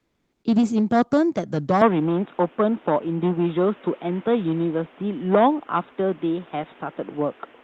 it is important that the door remains open for individuals to enter university long after they have started work